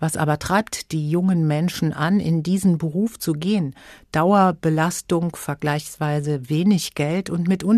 Was aber treibt die jungen Menschen an, in diesen Beruf zu gehen? Dauerbelastung, vergleichsweise wenig Geld und mitunter